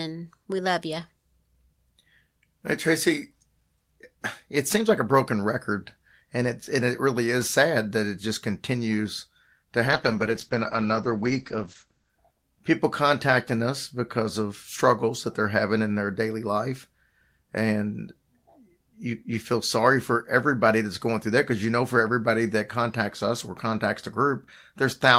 and we love you. Hey, Tracy, it seems like a broken record and it's and it really is sad that it just continues to happen, but it's been another week of people contacting us because of struggles that they're having in their daily life and you, you feel sorry for everybody that's going through that because you know for everybody that contacts us or contacts the group, there's